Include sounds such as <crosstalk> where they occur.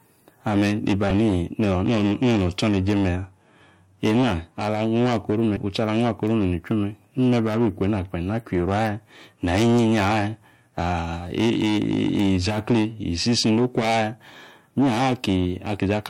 Ame̱ niba nii <hesitation> nonu notsoneje me̱ya. Eena ali nuakoni me utsi ala nuakoru me nichwi me. Imme babi kuna kpe nakwaieru aya, na yinyiyin aya. <hesitation> izaklee isisi noku aya. Iyahaa ki <hesitation> izakilee